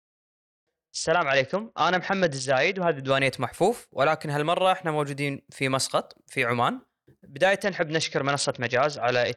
السلام عليكم انا محمد الزايد وهذه دوانية محفوف ولكن هالمرة احنا موجودين في مسقط في عمان بداية نحب نشكر منصة مجاز على